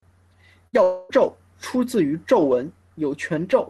药咒出自于咒文有全咒